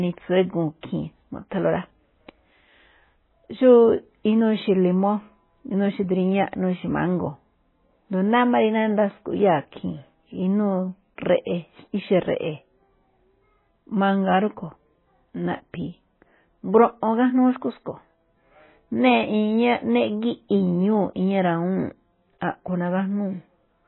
guanitsu dríguu̱n ikhii̱n gúꞌthanlóꞌ rá. Xó inúu ixe̱ limó, inúu ixe̱ dríñáꞌ, inúu ixe̱ mango, asndo náá máꞌ ndasko̱ꞌ iyáa̱ ikhii̱n, inúu re̱ꞌe̱, ixe̱ re̱ꞌe̱ mangaa rúꞌkhue̱n, naꞌphi̱i̱, mbroꞌon igájnúú xu̱kú tsúꞌkhue̱n. ná iñá gíꞌ i̱ñúu̱ꞌ, iñá rawuu̱n, a̱ꞌkhue̱n nagájnuu̱,